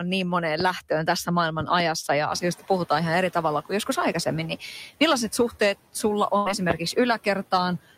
on niin moneen lähtöön tässä maailman ajassa ja asioista puhutaan ihan eri tavalla kuin joskus aikaisemmin, niin millaiset suhteet sulla on esimerkiksi yläkertaan,